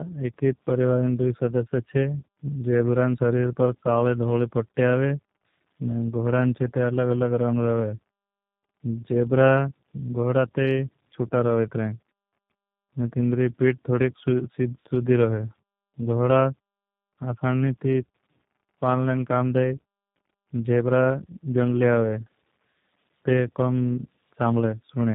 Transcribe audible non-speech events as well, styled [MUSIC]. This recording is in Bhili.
एकीत परिवार ने दुई सदस्यच्छे। सरीर पर काले धोले पट्यावे। घोड़ान चेत्यारला गल्ला गरांग रोहे। गोहडाते चुटा रोहे तरें। तिंद्री पीट थोड़ेक सुधी [HESITATION] रोहे। आसाननी ती पालने काम दे। जंग लियावे। कौम सामले सुने